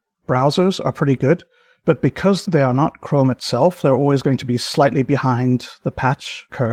browsers are pretty good, but because they are not Chrome itself, they're always going to be slightly behind the patch